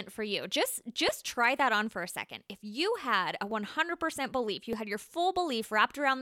for you. Just just try that on for a second. If you had a 100% belief, you had your full belief wrapped around